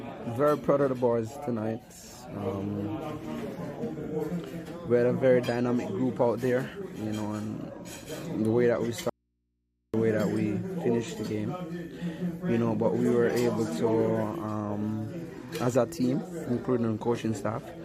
um, very proud of the boys tonight. Um, we had a very dynamic group out there you know, and the way that we started the way that we finished the game, you know, but we were able to, um, as a team, including coaching staff,